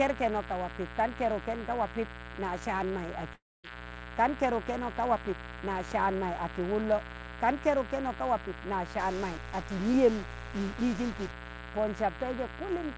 kerkeno ka wa pip kan keruk ken ka wa pip na saan mai aki kan keruk keno ka waa pip na saan mai aki wullo, kan koruk keno ka waa pip na saan mai aki miyem min ɗijin pip, pin sab teiji kulim